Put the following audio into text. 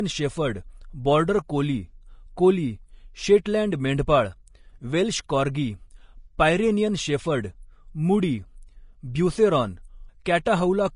shepherd, border collie, collie, Shetland मेंढपाळ, Welsh corgi, Pyrenean shepherd, mudi, Beauceron, Catahoula